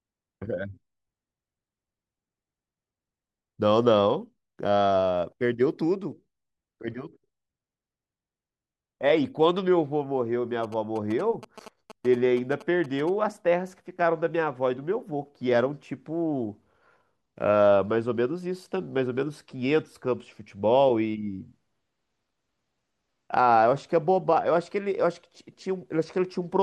Não, não. Ah, perdeu tudo. Perdeu. É, e quando meu avô morreu, minha avó morreu, ele ainda perdeu as terras que ficaram da minha avó e do meu avô, que eram tipo, ah, mais ou menos isso, tam- mais ou menos 500 campos de futebol e Ah, eu acho que é boba. Eu acho que ele, eu acho que ti- tinha, um- eu acho que ele tinha um